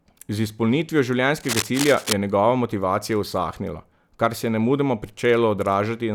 Z izpolnitvijo življenjskega cilja je njegova motivacija usahnila, kar se je nemudoma pričelo odražati